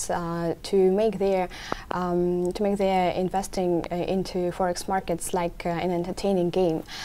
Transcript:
uh, to make their um, to make their investing uh, into forex markets like an entertaining game.